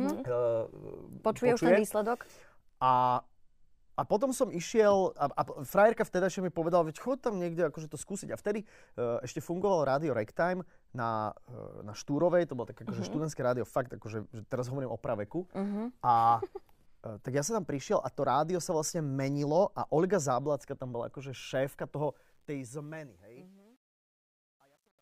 uh, eh, počuje, počuje už ten výsledok. A, a potom som išiel a, a frajerka vtedy mi povedala, veď chod tam niekde akože to skúsiť. A vtedy uh, ešte fungoval rádio Ragtime na, uh, na Štúrovej, to bolo také akože mm-hmm. študentské rádio, fakt akože, že teraz hovorím o praveku. Mm-hmm. A Eh, tak ja sa tam prišiel a to rádio sa vlastne menilo a Olga Záblacka tam bola akože šéfka toho, tej zmeny, hej. Mm-hmm. A ja som tam